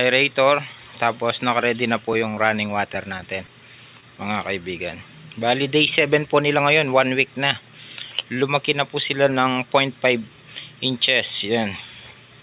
naka-aerator, tapos naka-ready na po yung running water natin mga kaibigan. Bali day 7 po nila ngayon, 1 week na. Lumaki na po sila ng 0.5 inches. Yan.